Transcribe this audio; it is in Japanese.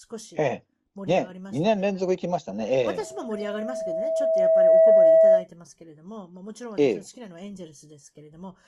少し盛り上がりましたね、ええ、ね、2年連続行きましたね、ええ。私も盛り上がりましたけどね、ちょっとやっぱりおこぼれいただいてますけれども、もちろん私の好きなのはエンジェルスですけれども、